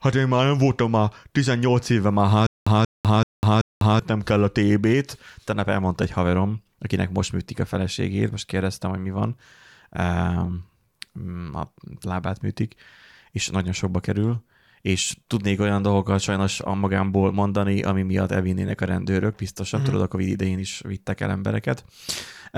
hát én már nem voltam már 18 éve már fizettem kell a TB-t. Tegnap elmondta egy haverom, akinek most műtik a feleségét, most kérdeztem, hogy mi van. Um, a lábát műtik, és nagyon sokba kerül és tudnék olyan dolgokat sajnos a magámból mondani, ami miatt elvinnének a rendőrök, biztosan, mm. tudod, a Covid idején is vittek el embereket,